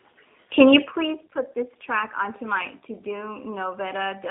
Can you please put this track onto my TODO NOVEDADelawareS